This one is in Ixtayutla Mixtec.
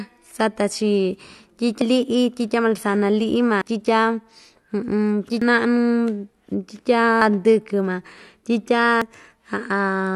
sata‑chi tyitya liꞌi tyitya manzana liꞌi maa tyitya naꞌñu tyitya ndaꞌa ndɨkɨ van tyitya